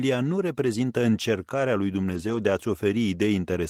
nu reprezintă încercarea lui Dumnezeu de a-ți oferi idei